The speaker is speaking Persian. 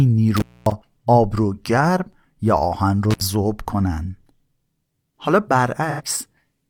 نیروها آب رو گرم یا آهن رو زوب کنن. حالا برعکس